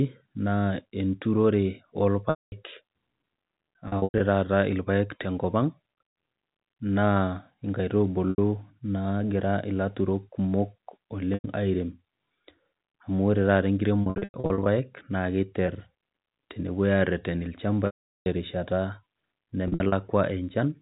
naa enturore olpaek, naa ore taata ilpaek tenkop ang' naa inkaitubulu naagira ilairemok kumok oleng' airem, amu ore taata enkiremore olpaek, naake eiter tenepuoi airem ilchambai terrishata nemelakwa enchan,